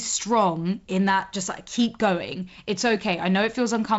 strong in that, just like keep going. It's okay. I know it feels